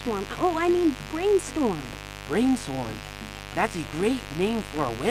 Oh, I mean brainswarm. Brainswarm? That's a great name for a